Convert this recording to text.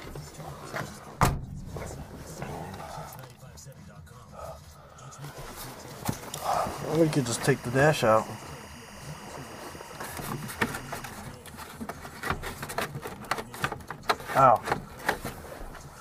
we could just take the dash out. Ow.